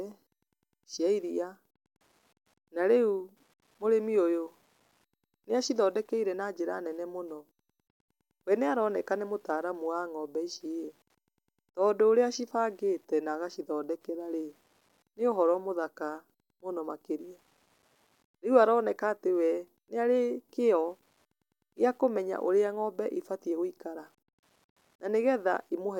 cia iria, na rĩu mũrĩmi ũyũ nĩ acithondekeire na njĩra nene mũno, we nĩ aroneka nĩ mũtaramu wa ng'ombe iciĩ, tondũ ũrĩa acibangĩte na agacithondekera-rĩ, nĩ ũhoro mũthaka mũno makĩria, rĩu aroneka atĩ we nĩ arĩ kĩyo, gĩa kũmenya ũrĩa ng'ombe ĩbatie gũikara, na nĩgeha imũhe